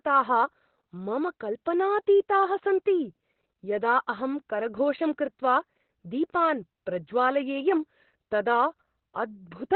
मम कल्पनातीताः सन्ति, यदा अहं करघोषं कृत्वा दीपान् प्रज्वालयेयं तदा अद्भुतम्